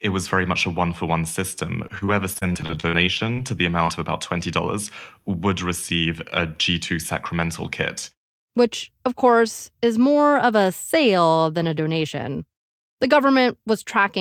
it was very much a one for one system. Whoever sent in a donation to the amount of about $20 would receive a G2 sacramental kit. Which, of course, is more of a sale than a donation. The government was tracking